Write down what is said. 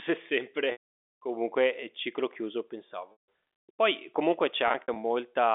sempre comunque ciclo chiuso, pensavo poi comunque c'è anche molta